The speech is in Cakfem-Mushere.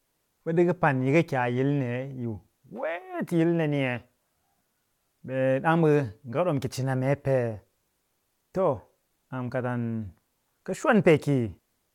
ɓe ɗika pan yi ka ki a yil nee yi weet yil ndeni ee? Ɓe ɗang ɓe nga kɨ ɗom ki cin a mee pee ee? To kat an kɨ shwan pee ki